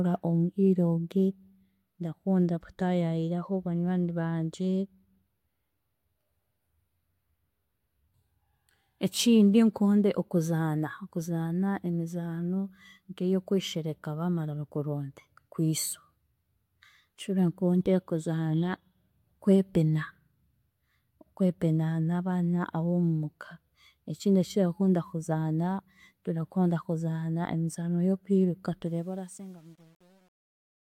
omu bwire obwe, ndakunda kutaayaayiraho banywani bangye, ekindi nkunde okuzaana, okuzaana emizaano nk'ey'okweshereka baamara bakuronde kwiso kuzaana kwepene, okwepena n'abaana ab'omu ka, ekindi ekindakunda kuzaana, turakunda kuzaana emizaano y'okwiruka tureebe orasinga mugyenzi weeye okwiruka.